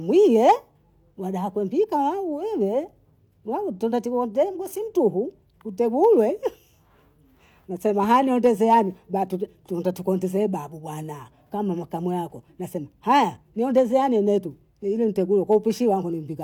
umwie, wadaha kondika au wewe, yani tindatimuoja mgosi mtuhu, utegule, msemwa hani ndezi yani, batu ndo tukundze babu bwana, kama mwakamu wako, nasema haya, nendezi yane netu, ili ntegue, ko pishi langu nimpikao